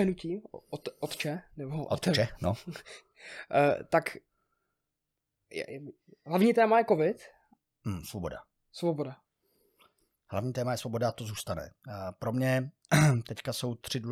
hnutí, od, otče, nebo otče, otče no. Eh, tak je, je, hlavní téma je covid. Hmm, svoboda. Svoboda. Hlavní téma je svoboda, a to zůstane. Pro mě teďka jsou tři